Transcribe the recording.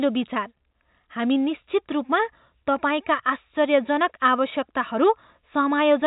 विचार! हामी निश्चित रूपमा तपाईँका आश्चर्यजनक आवश्यकताहरू समायोजन